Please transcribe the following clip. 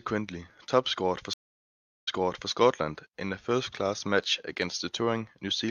subsequently top-scored for Scotland in a first-class match against the touring New